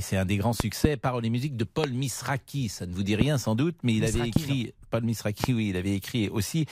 c'est un des grands succès, paroles et musique de Paul Misraki. Ça ne vous dit rien sans doute, mais il avait écrit. Paul Misraki, oui, il avait écrit aussi,